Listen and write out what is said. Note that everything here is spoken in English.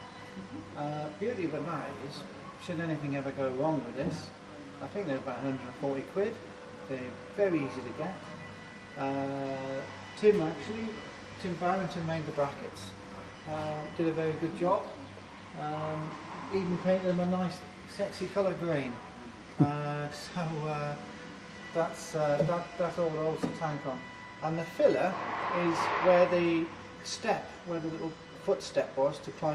Mm-hmm. Uh, beauty of the night is, should anything ever go wrong with this, I think they're about 140 quid. They're very easy to get. Uh, Tim actually, Tim Barrington made the brackets. Uh, did a very good job. Um, even painted them a nice sexy colour green. Uh, so uh, that's, uh, that, that's all the holds the tank on. And the filler is where the step, where the little footstep was to climb